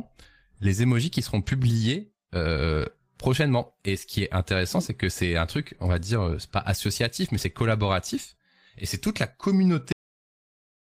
an les emojis qui seront publiés euh, prochainement. Et ce qui est intéressant, c'est que c'est un truc, on va dire, c'est pas associatif, mais c'est collaboratif. Et c'est toute la communauté